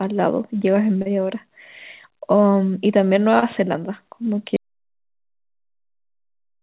al lado. Llegas en media hora. Um, y también Nueva Zelanda, como que